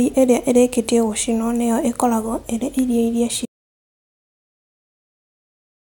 ĩrĩa ĩrĩkĩtie gũcinwo nĩyo ĩkoragwo ĩrĩ irio iria